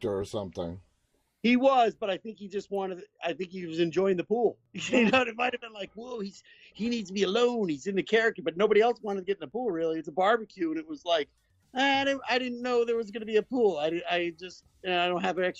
or something. He was, but I think he just wanted. I think he was enjoying the pool. you know, it might have been like, whoa, he's he needs to be alone. He's in the character, but nobody else wanted to get in the pool. Really, it's a barbecue, and it was like I didn't, I didn't know there was going to be a pool. I, I just, you know, I don't have an extra